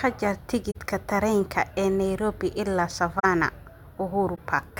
Ka jar tigidhka tareenka ee Nairobi ilaa Savannah Uhuru Park